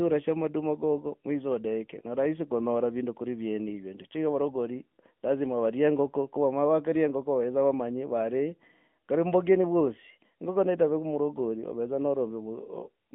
olasha matuma gogo niwidza odeke ne rahisi kunyora vindu kuli vyonevyo ndio chigira varogori lazima valie engoko. vakaria engoko vavedza vamanyi valii kali mbugeni vosi engoko netavi muvurongori ovedza norombi.